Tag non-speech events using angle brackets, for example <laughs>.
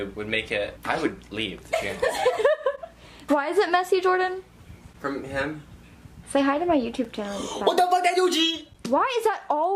would make it. I would leave the channel. <laughs> Why is it messy, Jordan? From him. Say hi to my YouTube channel. What the fuck, OG? Why is that always